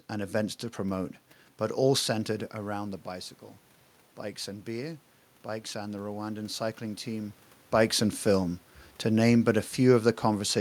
and events to promote, but all centered around the bicycle. Bikes and beer Bikes and the Rwandan cycling team, Bikes and Film, to name but a few of the conversations